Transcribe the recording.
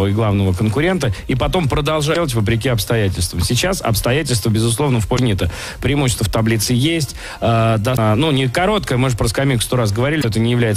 и главного конкурента, и потом продолжает делать вопреки обстоятельствам. Сейчас обстоятельства, безусловно, в пользу «Зенита». Преимущество в таблице есть, э, достаточно, ну, не короткое, мы же про скамейку сто раз говорили, это не является